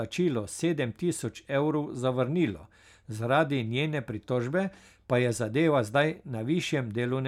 plačilo sedem tisoč evrov zavrnilo, zaradi njene pritožbe pa je zadeva zdaj na višjem delovnem